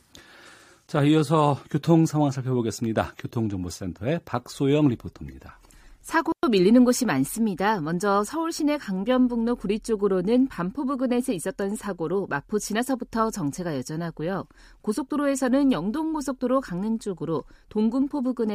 자, 이어서 교통 상황 살펴보겠습니다. 교통정보센터의 박소영 리포터입니다. 사고로 밀리는 곳이 많습니다. 먼저 서울 시내 강변북로 구리 쪽으로는 반포 부근에서 있었던 사고로 마포 지나서부터 정체가 여전하고요. 고속도로에서는 영동고속도로 강릉 쪽으로 동군포 부근에서